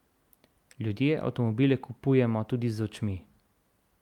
Ljudje avtomobile kupujemo tudi z očmi.